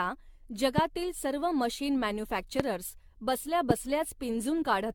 जगातील सर्व machine manufacturers बसल्या बसल्याच पिंजून काढत